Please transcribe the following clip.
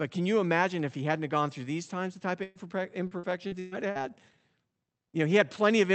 But can you imagine if he hadn't gone through these times, the type of imperfections he might have had? You know, he had plenty of